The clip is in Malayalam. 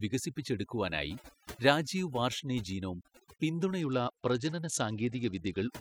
വികസിപ്പിച്ചെടുക്കുവാനായി രാജീവ് വാർഷ്ണേ ജീനോം പിന്തുണയുള്ള പ്രജനനസാങ്കേതികവിദ്യകൾ